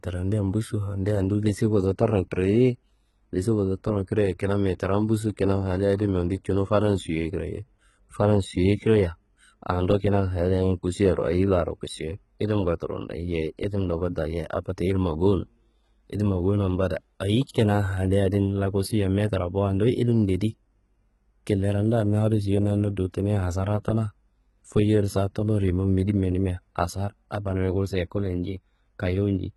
metrandea busu, andi lise Gozatoriyan kiraye, lise Gozatoriyan kirayan metrándea busu. Kina haliye adin nondi cuno fadan suyiyoi kirayo fadan, fadan soyiyoi kirayan ado kina haliye adin kusuyaro, ayi larro kusuyo ilim koturon, ilindo kotana yeyi, akoti ilimma gowuno. Ilimma gowuno mbada, ayi kina haliye adi laku suyia metra bowowa nduyi ilim njedi, kideroda na adi suyo nanno dotunoia asaran tuna. Foyiyoro sa tulur yumu midi menimia asar abanuyi gursu ekolle nji, kayuwu nji.